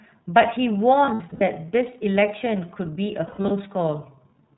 but he warned that this election could be a close call